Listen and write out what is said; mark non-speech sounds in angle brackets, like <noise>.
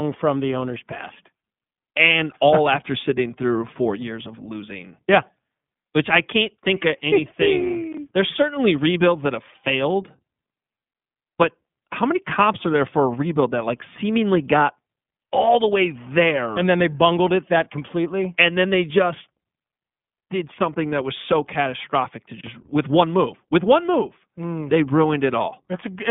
from the owner's past. And all <laughs> after sitting through four years of losing. Yeah. Which I can't think of anything. <laughs> There's certainly rebuilds that have failed, but how many cops are there for a rebuild that like seemingly got all the way there. And then they bungled it that completely. And then they just did something that was so catastrophic to just with one move. With one move, mm. they ruined it all. That's a